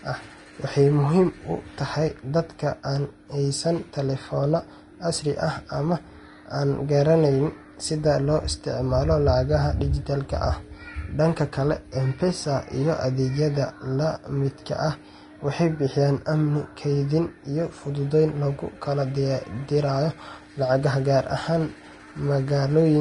ah. Waxay muhiim u tahay dadka aan haysan taleefanno casri ah ama aan garaneyn sida loo isticmaalo lacagaha dijitaalka ah. Dhanka kale, M-Pesada iyo adeegyada la midka ah waxay bixiyaan amni, kaydin, iyo fudayd lagu kala dirayo lacagaha, gaar ahaan magaalooyinka